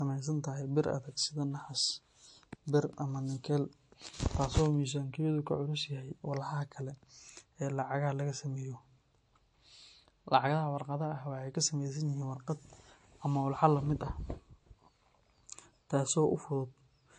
samaysan tahay bir adag sida naxaas, bir, ama nikkel, taas oo miisaankeedu ka culus yahay walxaha kale ee lacagaha laga sameeyo. Lacagaha warqadda ah waxay ka samaysan yihiin warqad ama walax la mid ah, taas